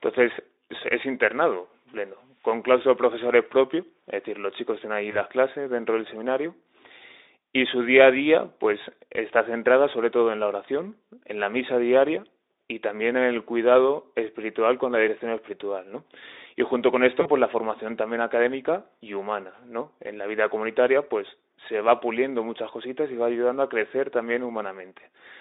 Entonces, es internado pleno, con claustro de profesores propio, Es decir, los chicos tienen ahí las clases dentro del seminario. Y su día a día, pues, está centrada sobre todo en la oración, en la misa diaria y también en el cuidado espiritual con la dirección espiritual, ¿no? Y junto con esto, pues la formación también académica y humana, ¿no? En la vida comunitaria, pues se va puliendo muchas cositas y va ayudando a crecer también humanamente.